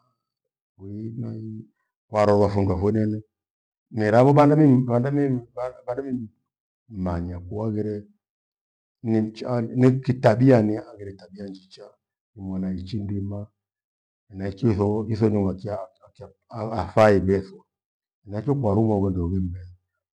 gwii naii kwa rotha fonga fonene miravo bandeni bande nini manya kuhaghire nimcha nikitabia nihaghere tabia njicha, nimwana ichi ndima henachio ithogoro- itho nuha kyaa- ayapu- ah- hafai veswa. Henachio kwa lugha uwendo uwimbee